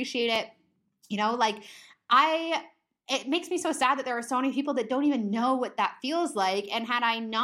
appreciate it. You know, like I it makes me so sad that there are so many people that don't even know what that feels like. And had I